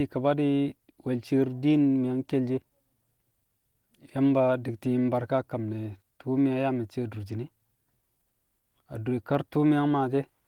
ti̱i̱ kaba di̱, we̱l shi̱i̱r diin mi̱ yang kelshi e. Yamba di̱kti̱ yi̱m barka a kam nẹ tu̱u̱ mi̱ yang yaa me̱cce̱ adurshin e. Adure kar tṵṵ mi̱ yang maashi̱ e̱,